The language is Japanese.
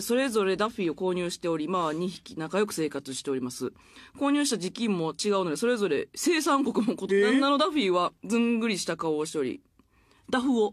それぞれダッフィーを購入しており、まあ、2匹仲良く生活しております。購入した時期も違うので、それぞれ生産国も異旦那のダッフィーは、ずんぐりした顔をしており、ダフオ